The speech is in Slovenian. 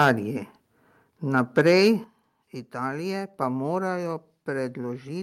Naprej Italije pa morajo predložiti